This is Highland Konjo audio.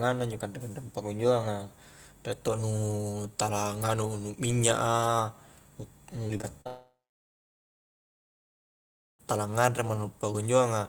na injo kanre-kanreang pakunjoanga, riek to' nu tala nganu nu' minnya a nu-nu liba' tala nganre mo nu pakunjoanga